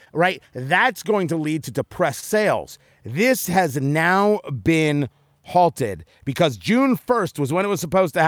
right? That's going to lead to depressed sales. This has now been halted because June 1st was when it was supposed to